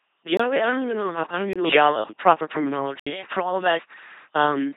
Gialli. I don't even know how. I don't even know Giallo. the, the proper terminology yeah. for all that. Um,